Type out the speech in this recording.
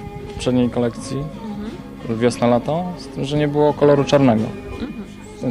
poprzedniej kolekcji, mhm. wiosna-lato, z tym, że nie było koloru czarnego. Mhm. W tym